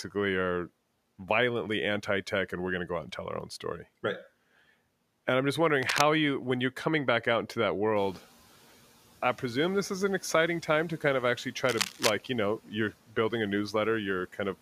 basically are violently anti-tech and we're going to go out and tell our own story. Right. And I'm just wondering how you when you're coming back out into that world I presume this is an exciting time to kind of actually try to like, you know, you're building a newsletter, you're kind of